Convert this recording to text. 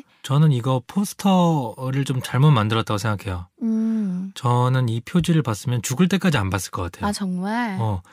저는 이거 포스터를 좀 잘못 만들었다고 생각해요. 음. 저는 이 표지를 봤으면 죽을 때까지 안 봤을 것 같아요. 아 정말? 어.